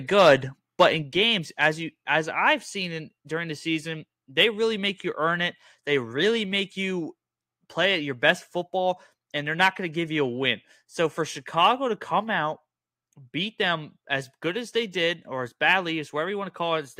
good, but in games, as you as I've seen in, during the season, they really make you earn it. They really make you play at your best football, and they're not going to give you a win. So for Chicago to come out, beat them as good as they did, or as badly as whatever you want to call it, as